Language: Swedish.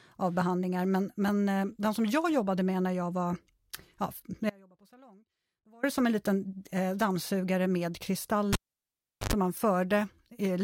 av behandlingar. Men, men eh, den som jag jobbade med när jag var Ja, när det som en liten eh, dammsugare med kristaller som man förde eh,